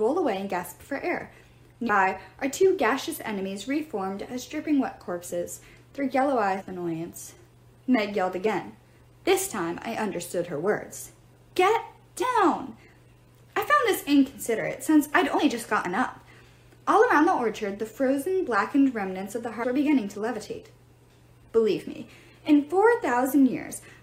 roll away and gasp for air. Nearby are two gaseous enemies reformed as dripping wet corpses, their yellow eyes with annoyance. Meg yelled again. This time I understood her words. Get down! I found this inconsiderate since I'd only just gotten up. All around the orchard, the frozen, blackened remnants of the were beginning to levitate. Believe me, in 4,000 years,